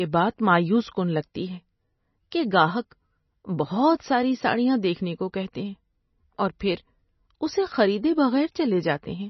بات مایوس کن لگتی ہے کہ گاہک بہت ساری ساڑیاں دیکھنے کو کہتے ہیں اور پھر اسے خریدے بغیر چلے جاتے ہیں۔